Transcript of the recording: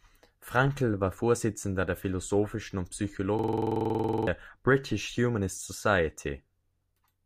Frankl war Vorsitzender der Philosophischen und Psychologischen der British Humanist Society.